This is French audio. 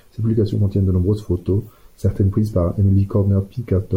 Ces publications contiennent de nombreuses photos, certaines prises par Emily Cordner-Pinkerton